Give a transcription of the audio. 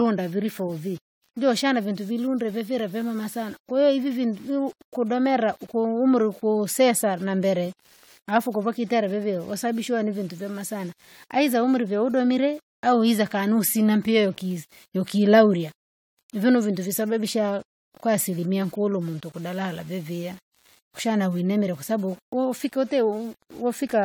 virifoo vii, joshana vintu vilundre vivila vyamema sana, kwahiyo ivi vintu viv- kudomera uku umuri ukusesa nambere. Afu kuva kitera vivio wasababishwa nivintu vyamema sana, aiza umuri vyaudomire, au iza akana usina mpieo kiza yokilaulya, ivi nuvintu visababisaha kwasilimia, nkulu mu tuku dalala vyavia, kushana winemire kwasabu ufike uteu wafikaa.